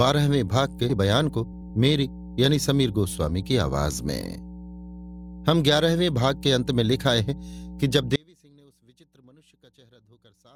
बारहवें भाग के बयान को मेरी यानी समीर गोस्वामी की आवाज में हम ग्यारहवें भाग के अंत में आए हैं कि जब देवी साफ